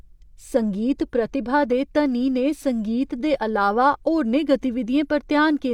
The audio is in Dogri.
संगीत प्रतिभा दे धनी ने संगीत दे अलावा होरनें गतिविधियें पर ध्यान